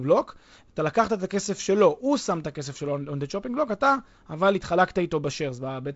block, אתה לקחת את הכסף שלו, הוא שם את הכסף שלו on the chopping block, אתה אבל התחלקת איתו בשיירס, בעצם